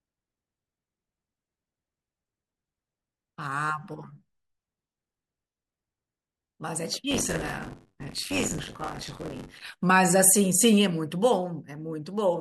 Ah, pô. Mas é difícil, né? É difícil um chocolate ruim. Mas assim, sim, é muito bom. É muito bom.